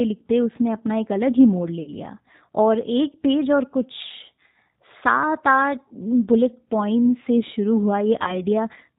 लिखते उसने अपना एक अलग ही मोड़ ले लिया और एक पेज और कुछ सात आठ बुलेट पॉइंट से शुरू हुआ ये आइडिया